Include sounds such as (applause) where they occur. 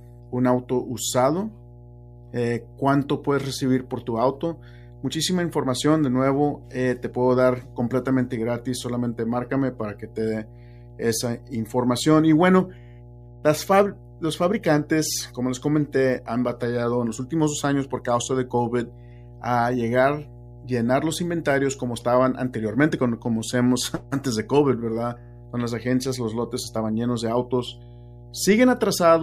¿Un auto usado? Eh, ¿Cuánto puedes recibir por tu auto? Muchísima información, de nuevo, eh, te puedo dar completamente gratis, solamente márcame para que te dé esa información. Y bueno, las los fabricantes, como les comenté, han batallado en los últimos dos años por causa de COVID a llegar, llenar los inventarios como estaban anteriormente, como hacemos (laughs) antes de COVID, ¿verdad? con las agencias los lotes estaban llenos de autos. Siguen atrasados,